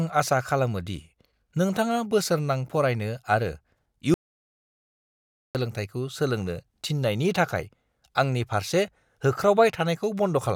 आसा खालामो दि नोंथाङा बोसोरनां फरायनो आरो इयुननि सोलोंथायखौ सोलोंनो थिननायनि थाखाय आंनि फारसे होख्रावबाय थानायखौ बन्द' खालाम।